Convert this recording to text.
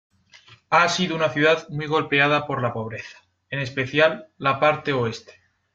Ha sido una ciudad muy golpeada por la pobreza, en especial la parte oeste.